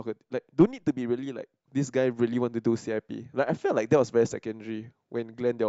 okay don't need to be really like this guy really want to do C_I_P like I feel like that was very secondary when Gran they